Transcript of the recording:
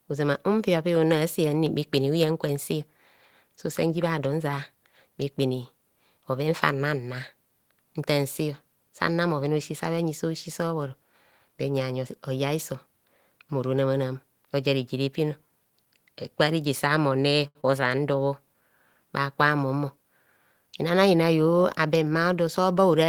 ozama unpibhapib oro ase anne bhekpene uyan kwante so sanji bbadon nzia bhekpene bhoven fan nana ntanse sannan bhoven a'osi sanbheyi so si so bhoro bheyi bhanyi oyahiso namanam oja reje repin gwa reje sammom hozandobho bhakwamom inanainaio abe mmaode so ba orai